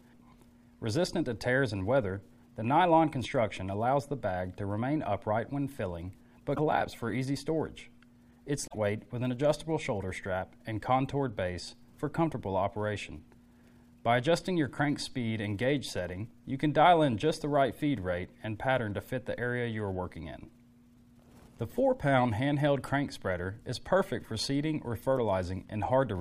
Resistant to tears and weather, the nylon construction allows the bag to remain upright when filling, but collapse for easy storage. It's lightweight with an adjustable shoulder strap and contoured base for comfortable operation. By adjusting your crank speed and gauge setting, you can dial in just the right feed rate and pattern to fit the area you are working in. The 4-pound handheld crank spreader is perfect for seeding or fertilizing in hard-to-reach